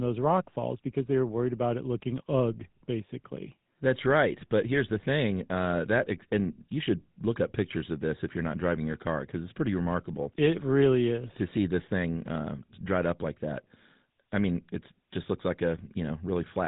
those rock falls because they were worried about it looking ugh, basically. That's right. But here's the thing uh, that and you should look up pictures of this if you're not driving your car because it's pretty remarkable. It really is to see this thing uh, dried up like that. I mean, it just looks like a you know really flat